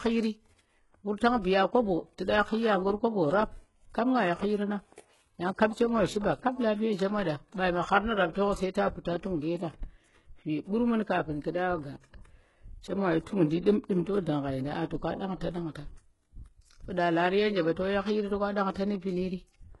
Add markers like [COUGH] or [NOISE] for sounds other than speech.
khiri nggu̱r tang biya kobo tu̱ nɗa khi ya kur kobo rap kap nga yi khiri nan gyang kap kap nga yi khirinang yang kap ba chem wa shi ba kap [UNINTELLIGIBLE] chem wanda mɓani khaar nu̱ raptu̱ ɓa sai ta kuuta tu̱ngndi ye da vi gurmun kafin ku nɗa mba nggar chem wa yi tu̱ngndi nɗu̱m ndɗu̱m to ndu̱ng gha ye nda aa toka nɗangta, nɗangta, fu̱nɗa lariye nje to yi khir toka nɗangta nu̱ piliri